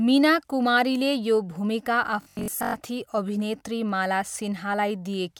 मीना कुमारीले यो भूमिका आफ्नी साथी अभिनेत्री माला सिन्हालाई दिएकी